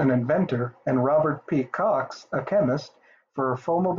an inventor, and Robert P. Cox, a chemist, for a foamable